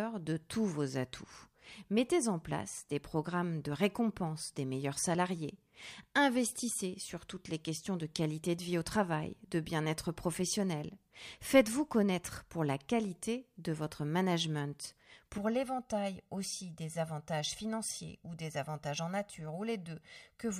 de tous vos atouts. Mettez en place des programmes de récompense des meilleurs salariés. Investissez sur toutes les questions de qualité de vie au travail, de bien-être professionnel. Faites-vous connaître pour la qualité de votre management, pour l'éventail aussi des avantages financiers ou des avantages en nature ou les deux que